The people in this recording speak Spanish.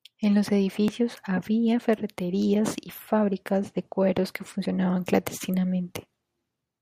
En los edificios había ferreterías y fábricas de cueros que funcionaban clandestinamente.